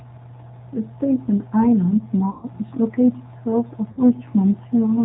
The Staten Island Mall is located south of Richmond Hill